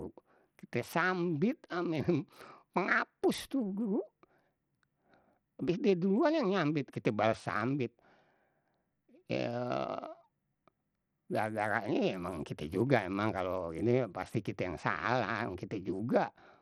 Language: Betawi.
kite sambit ame pengapus tu guru duluan yang nyambit, kite bales sambit gara-garanye emang kite juga emang kalau ini pasti kite yang salah orang kite juga